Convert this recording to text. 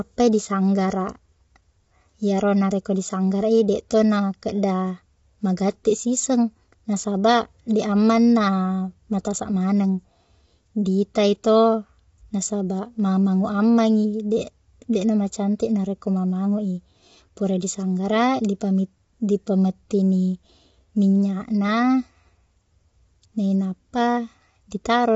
nappai disanggaraq iyero narekko disanggaraq i deq to makkedda magatti siseng nasabaq deq amma na matasaq maneng diitai to nasabaq mamanguq amma i deq- deqna macantik narekko mamanguq i pura disanggaraq dipamit- dipamettini minyakna nainappa ditaroni